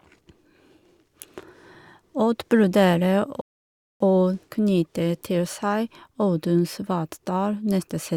Odd vurderer å knytte til seg Audun Svartdal neste